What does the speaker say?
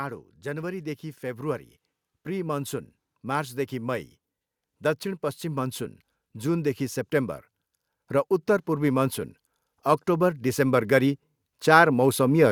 जाडो, जनवरीदेखि February, premonsoon, मार्चदेखि मई, दक्षिण पश्चिम मनसुन, जुनदेखि सेप्टेम्बर र उत्तरपूर्वी मनसुन अक्टोबर डिसेम्बर गरी चार मौसमीय